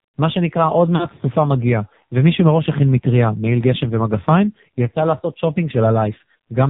מה שנקרא, עוד מעט סופה מגיעה, ומי שמראש הכין מטריה, מעיל גשם ומגפיים, יצא לעשות שופינג של הלייף, גם